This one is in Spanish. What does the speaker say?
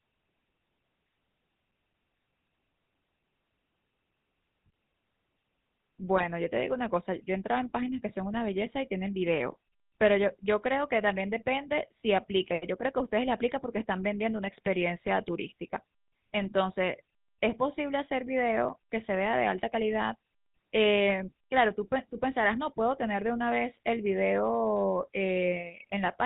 Bueno, yo te digo una cosa, yo he entrado en páginas que son una belleza y tienen video, pero yo, yo creo que también depende si aplica. Yo creo que a ustedes le aplica porque están vendiendo una experiencia turística. Entonces, es posible hacer video que se vea de alta calidad. Eh, claro, tú, pe- tú pensarás, no puedo tener de una vez el video eh, en la